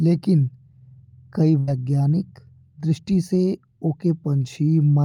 लेकिन कई वैज्ञानिक दृष्टि से ओके पंछी